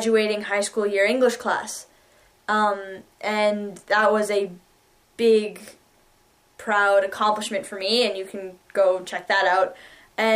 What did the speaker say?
graduating high school year English class. Um, and that was a big, proud accomplishment for me and you can go check that out.